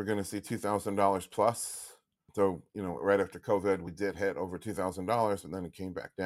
going to see two thousand dollars plus. So you know, right after COVID, we did hit over two thousand dollars, and then it came back